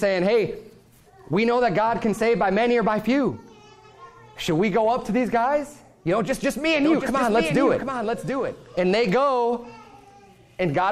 saying, hey, we know that God can save by many or by few. Should we go up to these guys? You know, just, just me and you. Come on, let's do it. And they go, and God